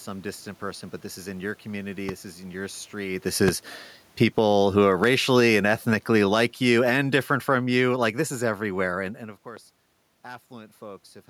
some distant person, but this is in your community, this is in your street, this is people who are racially and ethnically like you and different from you. Like this is everywhere. And and of course, affluent folks have